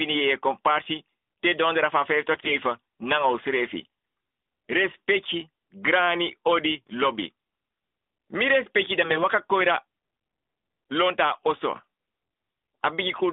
fini ye komparsi te dondera 5 tot 7 nanga osrefi. Respecte grani odi lobby. Mi respecte de me waka koira lonta oso. Abigi